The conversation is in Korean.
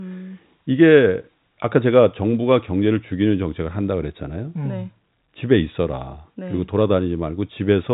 음. 이게 아까 제가 정부가 경제를 죽이는 정책을 한다 그랬잖아요. 음. 네. 집에 있어라. 네. 그리고 돌아다니지 말고 집에서